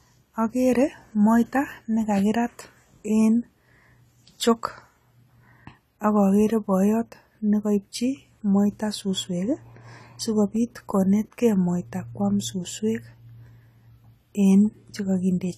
Akere moita nekakirat en chok ,akokere boyot nekoipchi moita suswek sikopit konetge moita kwam suswek en chekokindechi